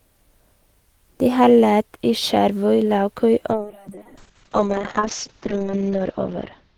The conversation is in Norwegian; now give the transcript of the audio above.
De har lett i Skjervøy-Laukøy-området, og med havstrømmen nordover.